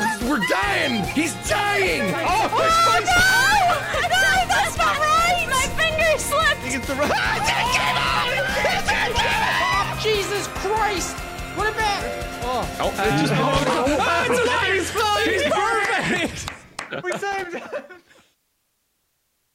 We're dying. He's dying. Oh, oh no! Oh. No, that's not right. My finger slipped. He gets the right. It ah, came out. It came out. Jesus Christ. What about? Oh, oh, it just oh, oh, it's alive. He's flying. He's perfect. we saved him.